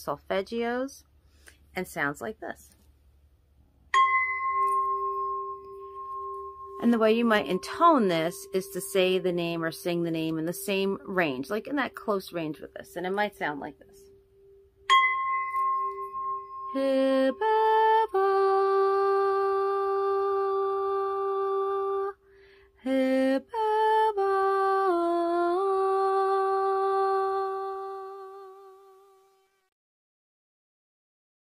solfeggios and sounds like this. And the way you might intone this is to say the name or sing the name in the same range, like in that close range with this. And it might sound like this. For more information